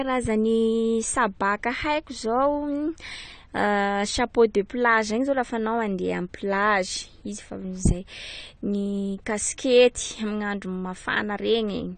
Karazany sabàka haiko zao chapeau de plage regny zao lafa anao handeha am'plage izy favin’zay. Ny kaskety amign’andro mafana regny e.